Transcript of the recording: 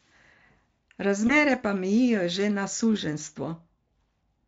Razmere pa mejijo že na suženjstvo.